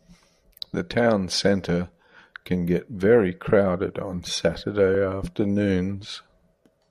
The town centre can get very crowded on Saturday afternoons